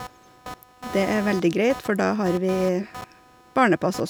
Det er veldig greit, for da har vi barnepass